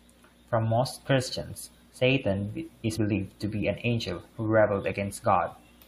For most Christians, Satan is believed to be an angel who rebelled against God.